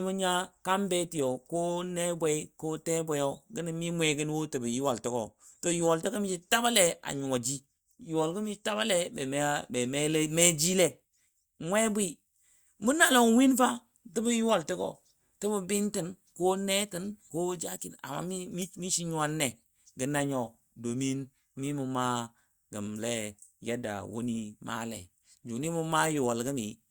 nya kam beti ko ne bwe ko tebwe mi mwegənwɔ jəbɔ yuwal təgo to yuwal tə go mishi taballe a nyuwa ji yuwalgɔ mitabale ba. nyuwa ji le mʊna lɔngɔ win fa jəbo yuwal təgo. jəbo bɨtən ko netənko jaki amma mishi nyuwan ne gə nanyo domin mimʊ magəm le kamar yadda ni a kamata mʊ malai